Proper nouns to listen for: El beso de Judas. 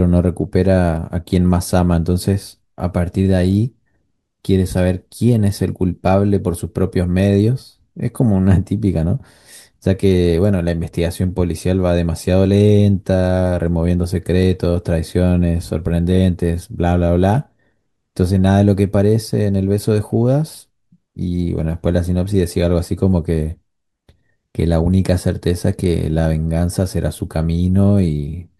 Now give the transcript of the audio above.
no recupera a quien más ama. Entonces, a partir de ahí, quiere saber quién es el culpable por sus propios medios. Es como una típica, ¿no? Ya que, bueno, la investigación policial va demasiado lenta, removiendo secretos, traiciones sorprendentes, bla, bla, bla. Entonces nada de lo que parece en el beso de Judas. Y bueno, después la sinopsis decía algo así como que, que la única certeza es que la venganza será su camino y